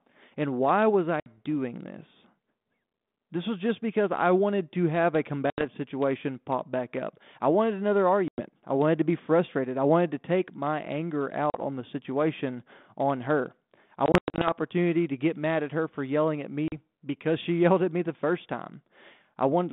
And why was I doing this? This was just because I wanted to have a combative situation pop back up. I wanted another argument. I wanted to be frustrated. I wanted to take my anger out on the situation on her. I wanted an opportunity to get mad at her for yelling at me because she yelled at me the first time. I wanted,